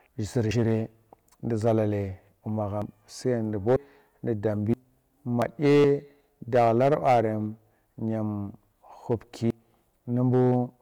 zur chire nu zalale bu magham suyen nu boote nu damshi ma dye dakhar ba rem dyem khubki nu bu